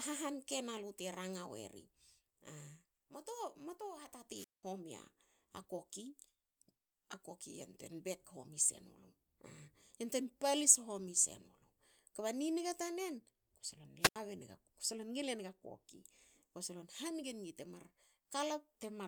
ha"hahanke nalu te ranga weri, muatu muatu hatati homi a koki. A koki yantuen bek homi senulu yantuen palis homi senulu kba ni niga tanen. solon lav enga solon ngil enga koki. ko solon hanige nigi te mar kala. te mar